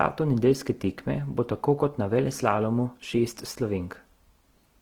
startu nedeljske tekme bo tako kot na veleslalomu šest Slovenk.